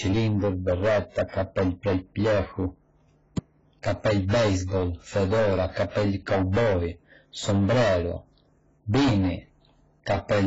cilindër, bereta, kapele prej plehu, kapele bejsbolli, fedora, kapele kauboji, sombrero, beanie dhe kapele